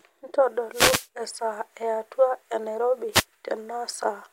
ntodulu esaa eatwa enairobi tenaa saa